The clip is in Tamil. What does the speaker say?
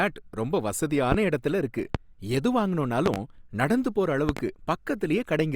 ஃபிளாட் ரொம்ப வசதியான இடத்துல இருக்கு, எது வாங்கணும்னாலும் நடந்து போற அளவுக்கு பக்கத்துலேயே கடைங்க